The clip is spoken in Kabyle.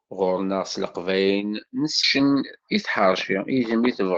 Ɣur-neγ s Leqbayel, nessexdam uccen i tḥerci, izem i tebγest